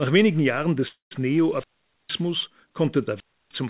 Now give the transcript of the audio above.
Nach wenigen Jahren des Neo-Absolutismus konnte der zum